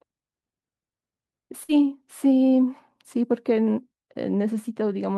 Sí, sí, sí, porque n- eh, necesito, digamos,